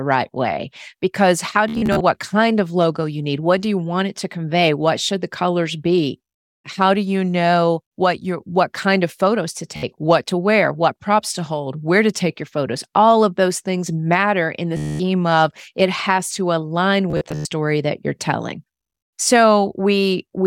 right way. Because how do you know what kind of logo you need? What do you want it to convey? What should the colors be? How do you know what your what kind of photos to take, what to wear, what props to hold, where to take your photos? All of those things matter in the scheme of it has to align with the story that you're telling. So we we